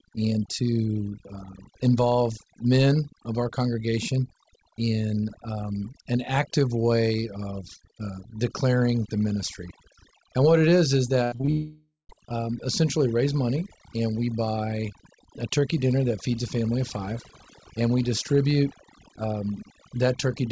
and to uh, involve men of our congregation in um, an active way of uh, declaring the ministry. And what it is is that we um, essentially raise money and we buy a turkey dinner that feeds a family of five, and we distribute um, that turkey